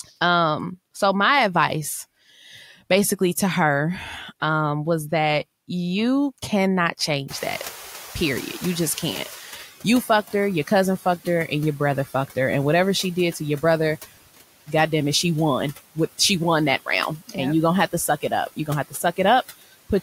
Um, so my advice basically to her um, was that you cannot change that. Period. You just can't. You fucked her, your cousin fucked her, and your brother fucked her. And whatever she did to your brother, God damn it, she won. With she won that round, and you're gonna have to suck it up. You're gonna have to suck it up. Put